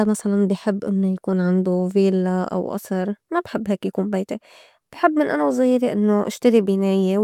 مسلاً بحب إنّو يكون عندو فيلّا أو أصر ما بحب هيك يكون بيتي بحب من أنا وزغيري إنّو إشتري بناية